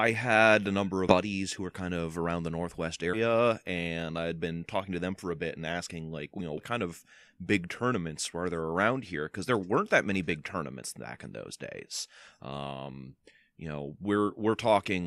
I had a number of buddies who were kind of around the Northwest area, and I had been talking to them for a bit and asking, like, you know, what kind of big tournaments were there around here? Because there weren't that many big tournaments back in those days. Um, you know, we're we're talking